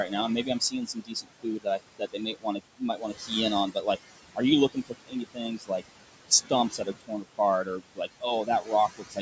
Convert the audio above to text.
right now. Maybe I'm seeing some decent food that I, that they might want to might want to key in on. But like, are you looking for th- any things like stumps that are torn apart or like, oh, that rock looks